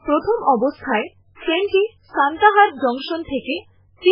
প্রথম অবস্থায় ট্রেনটি সান্তাহার জংশন থেকে